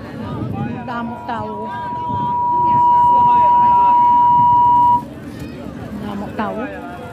damo tawo na mong tao.